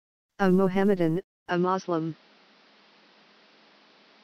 a Mohammedan, a Muslim.